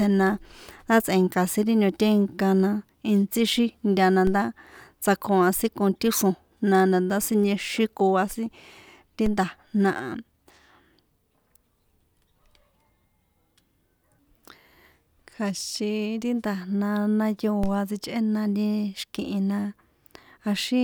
na ndá tsꞌe̱nka sin ri ñotínka na intsí xíjnta na ndá tsekoa̱n sin con ti xro̱jna na ndá siniexíkoa sin ti nda̱jna a, kja̱xin ri nda̱jna jnayoa sichꞌénani xi̱kihi na jaxín